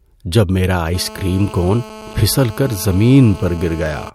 جب میرا ice cream cone پھسل کر زمین پر گر گیا۔